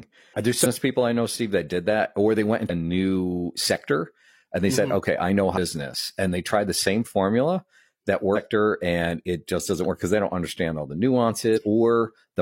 Uh, there's business people I know, Steve, that did that, or they went a new sector and they mm-hmm. said, okay, I know business. And they tried the same formula that worked sector and it just doesn't work because they don't understand all the nuances or the